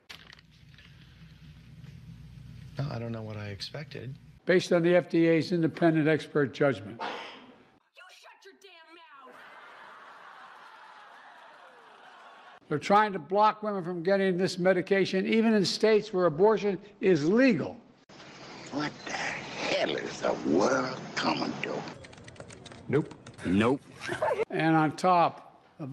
No, I don't know what I expected. Based on the FDA's independent expert judgment. They're trying to block women from getting this medication, even in states where abortion is legal. What the hell is the world coming to? Nope. Nope. and on top of